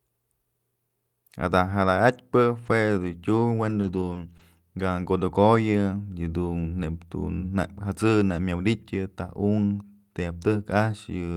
Ada jada atpë jue dun tyum we'en jedun ka kudoyë yëdun neyb dun nak jët'së nak myëwëdytyë taj unkë tedyap tëjk a'ax yë